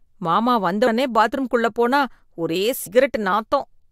மாமா வந்தவுடனே பாத்ரூம்குள்ள போனா ஒரே சிகரெட் நாத்தம்.